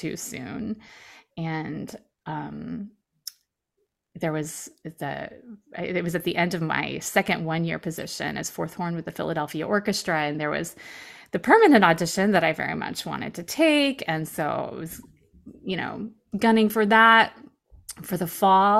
too soon and um, there was the it was at the end of my second one year position as fourth horn with the Philadelphia Orchestra, and there was the permanent audition that I very much wanted to take, and so I was, you know, gunning for that for the fall,